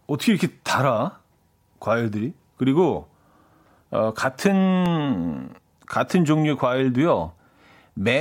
어떻게 이렇게 달아 과일들이? 그리고 어, 같은 같은 종류의 과일도요